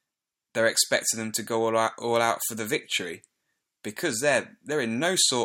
they're expecting them to go all out, all out for the victory because they're they're in no sort